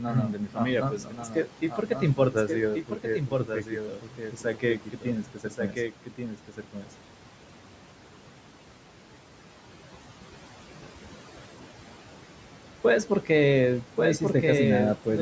de mi familia, pues que no, no, no, no, no, es que, ¿y por qué te importa, así, a ver, ¿Por qué, por qué fui a Quito? O sea, ¿qué, qué tienes que hacer con eso? Pues porque no hiciste casi nada, pues